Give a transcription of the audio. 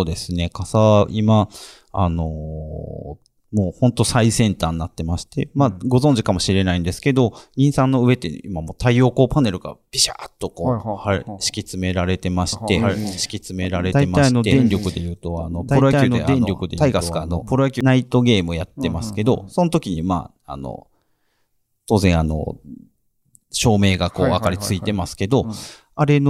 ですね、うん、今、あのもうほんと最先端になってまして、まあご存知かもしれないんですけど、人産の上って今もう太陽光パネルがビシャーっとこう、はいはい敷き詰められてまして、うんうん、大体あの電力で言うと、あの、プロ野球であの、タイガースかあの、ナイトゲームやってますけど、うんうんうん、その時にまあ、あの、当然あの、照明がこう明かりついてますけど、あれ